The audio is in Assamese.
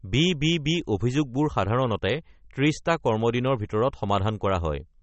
বি.বি.বি. অভিযোগবোৰ সাধাৰণতে ৩০-টা কৰ্মদিনৰ ভিতৰত সমাধান কৰা হয়।